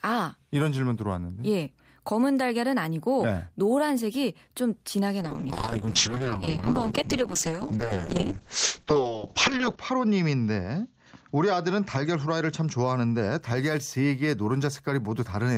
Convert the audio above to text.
아 이런 질문 들어왔는데. 예. 검은 달걀은 아니고 네. 노란색이 좀 진하게 나옵니다. 아, 이건 진하게 나오는구나. 예, 한번 깨뜨려 보세요. 네. 예. 또 8685님인데 우리 아들은 달걀 후라이를 참 좋아하는데 달걀 3개의 노른자 색깔이 모두 다르네요.